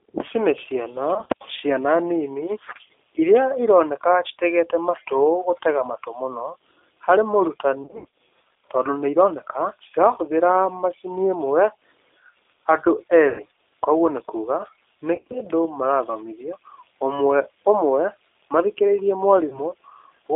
Ici nĩ ciana, ciana nini, iria ironeka citegete matũ, gũtega matũ mũno, harĩ mũrutani, tondũ nĩ ironeka, cirahũthĩra macini ĩmwe andũ erĩ. Kũguo nĩ kuga, nĩ kĩndũ marathomithio, ũmwe ũmwe, mathikĩrĩirie mwarimũ,